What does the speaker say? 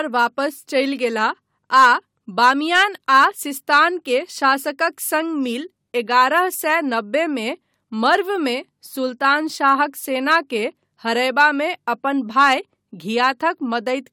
वापस चलि गेलाह आ बामियान आ सिस्तान के शासकक सङ्ग मिल एगारह सए नबेमे मर्वमे सुल्तान शाहक सेनाँके हरयबामे अपन भाय घियाथक मदति